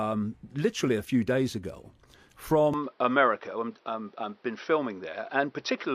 um, literally a few days ago from America. i have been filming there, and particularly